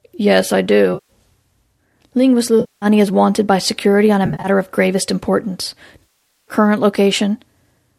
Yes, I do. Linguist Luliani is wanted by security on a matter of gravest importance. current location?